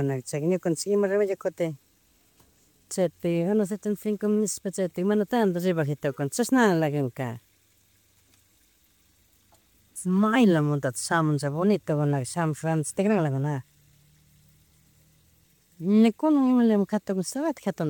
nenkunaka. Ñukanchik ima ruranchik kutin chayti uno setenta y cinco mi nishpa chaytik mana tanto rebajaytukunchik chashnalakaka. Maylamantatish samuncha bonitokunaka, shamush randish, tikranlakunaka ne kunan imalayami katugunsatik